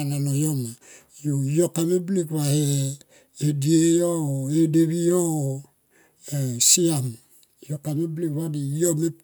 ano yo ma yo kame blik va e die yo oh e devi yo oh siam yo kame blik vadi yo mepka